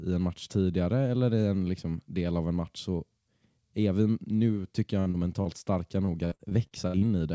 i en match tidigare eller i en liksom, del av en match så är vi nu, tycker jag, ändå mentalt starka nog att växa in i det